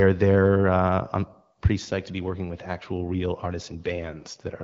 where they're, uh, I'm pretty psyched to be working with actual real artists and bands that are